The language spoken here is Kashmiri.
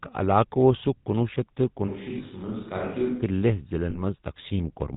علاقہٕ اوسُکھ کُنوُہ شیٚتھ تہٕ کنُشیٖتس منٛز کارگِل تہٕ لیہہ ضِلَن منٛز تقسیٖم کوٚرمُت۔